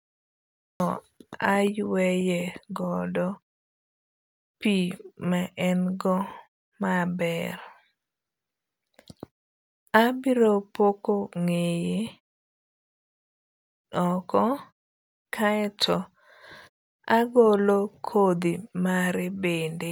ayweye godo pi ma en go maber. Abiro poko ng'eye oko kaeto agolo kodhi mare bende.